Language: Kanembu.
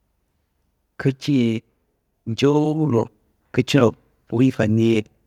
kiciye, jowuro kiciro wuyi kiciya fanniyiye